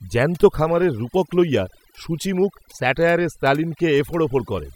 জ্যন্ত খামারের রূপক লইয়া সূচিমুখ স্যাটায়ারে, স্তালিনকে, এফোঁড়, ওফোঁড় করেন